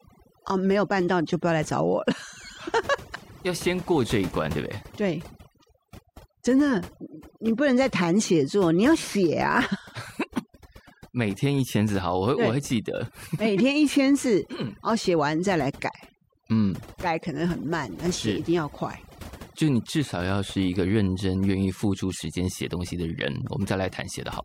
哦，没有办到你就不要来找我了，要先过这一关，对不对？对。真的，你不能再谈写作，你要写啊！每天一千字好，我会我会记得。每天一千字，然后写完再来改。嗯，改可能很慢，但写一定要快。就你至少要是一个认真、愿意付出时间写东西的人。我们再来谈写的好